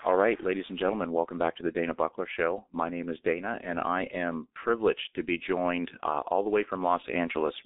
All right, ladies and gentlemen, welcome back to the Dana Buckler Show. My name is Dana, and I am privileged to be joined uh, all the way from Los Angeles,